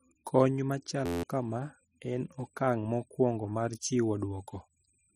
Kony machalo kama en okang` mokwongo mar chiwo dwoko